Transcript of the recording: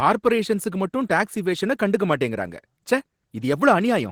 கார்பரேஷன்ஸுக்கு மட்டும் டேக்ஸ் இவேஷன கண்டுக்க மாட்டேங்கிறாங்க, ச்சே, இது எவ்ளோ அநியாயம்!